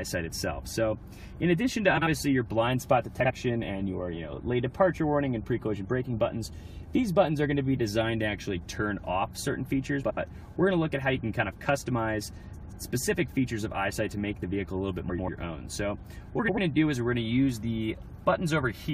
eyesight itself. So in addition to obviously your blind spot detection and your you know lane departure warning and pre-collision braking buttons, these buttons are going to be designed to actually turn off certain features, but we're going to look at how you can kind of customize specific features of EyeSight to make the vehicle a little bit more your own. So what we're gonna do is we're gonna use the buttons over